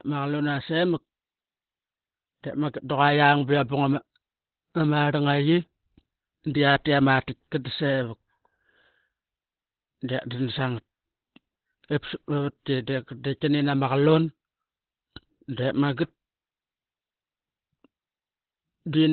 qaluna semak demagat duqua iang biabung tamarlangai diatit ama titka dasevuk, diatdan sangat epsap mavatki dep ti nin ama qalun dep magat di